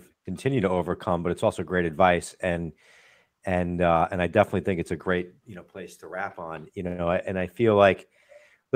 continue to overcome, but it's also great advice. And, and, uh, and I definitely think it's a great, you know, place to wrap on, you know, and I feel like,